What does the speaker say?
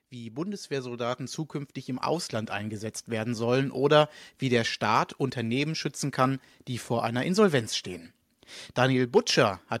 wie Bundeswehrsoldaten zukünftig im Ausland eingesetzt werden sollen oder wie der Staat Unternehmen schützen kann, die vor einer Insolvenz stehen. Daniel Butcher hat